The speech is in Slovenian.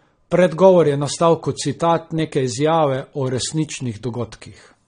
Predgovor je nastal kot citat neke izjave o resničnih dogodkih.